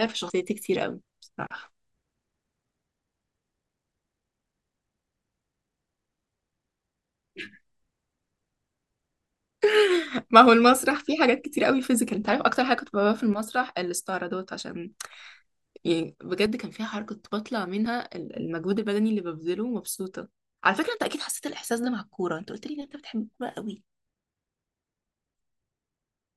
في شخصيتي كتير قوي بصراحة ما هو المسرح فيه حاجات كتير قوي فيزيكال انت عارف اكتر حاجه كنت بحبها في المسرح الاستعراضات عشان يعني بجد كان فيها حركه كنت بطلع منها ال- المجهود البدني اللي ببذله مبسوطه على فكره انت اكيد حسيت الاحساس ده مع الكوره انت قلت لي ان انت بتحب الكوره قوي